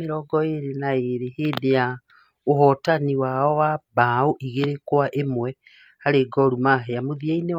mĩrongo ĩrĩ na ĩrĩ , hĩndĩ ya ũhotani wao wa mbaũ igĩrĩ kwa ĩmwe harĩ Gormahia mũthia-inĩ